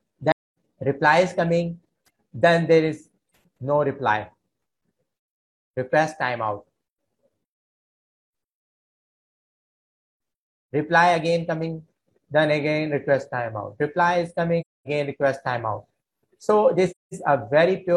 that reply is coming, then there is no reply. Request timeout. Reply again coming, then again, request timeout. Reply is coming, again, request timeout. So this is a very pure